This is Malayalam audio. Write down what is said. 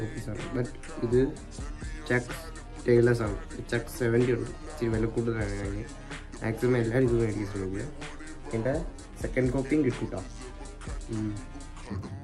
റുപ്പീസാണ് ബട്ട് ഇത് ചക്സ് ടൈലേഴ്സ് ആണ് ചക്ക് സെവൻറ്റി ഉണ്ട് ഇച്ചിരി വില കൂടുതലാണ് ഞാൻ മാക്സിമം എല്ലാവരും ഇത് മേടിക്കാൻ ശ്രമിക്കുക എൻ്റെ സെക്കൻഡ് കോപ്പിയും കിട്ടും കേട്ടോ